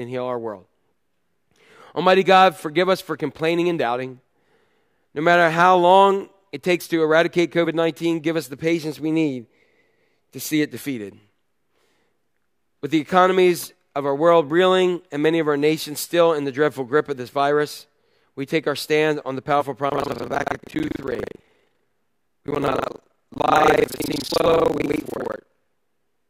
and heal our world. Almighty God, forgive us for complaining and doubting. No matter how long it takes to eradicate COVID 19, give us the patience we need to see it defeated. With the economies of our world reeling and many of our nations still in the dreadful grip of this virus, we take our stand on the powerful promise of Habakkuk 2 3. We will not lie if it seems slow, wait for it.